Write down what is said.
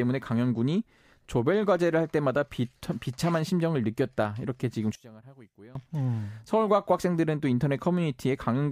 때문에 강현군이 조별 과제를 할 때마다 비, 참한 심정을 느꼈다 이렇게 지금 주장을 하고 있고요. 음. 서울과학 학생들은 또 인터넷 커뮤니티에 강은군을